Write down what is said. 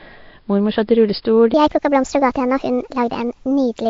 Mormor satt i rullestol, jeg plukka blomster og gav til henne, og hun lagde en nydelig